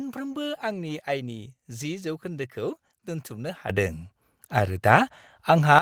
दानफ्रोमबो आंनि आयनि 10 जौखोन्दोखौ दोनथुमनो हादों आरो दा आंहा